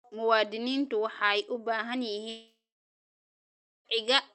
Muwaadiniintu waxay u baahan yihiin sharciga